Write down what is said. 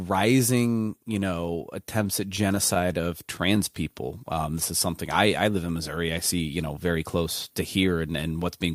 rising, you know, attempts at genocide of trans people. Um, this is something I, I live in Missouri. I see, you know, very close to here and, and what's being